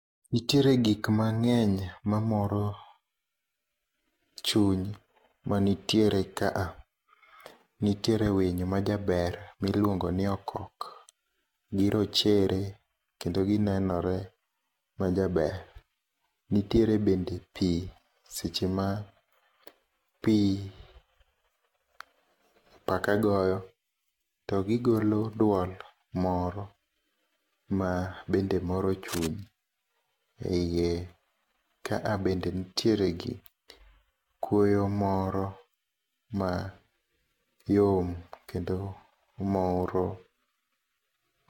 Nitiere gikmang'eny mamoro chuny mantiere kae, nitiere winy majaber ma iluongo ni okok, girochere kendo ginenore ma jaber, nitiere bende pii sechema pii apaka goyo, to gigolo duol moro mabende moro chuny, e iye kaa bende nitiere gi kwoyo moro mayom kendo omoro,